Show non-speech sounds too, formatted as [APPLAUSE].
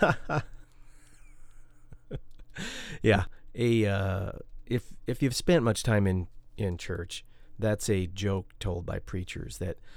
[LAUGHS] yeah, a uh, if if you've spent much time in in church, that's a joke told by preachers that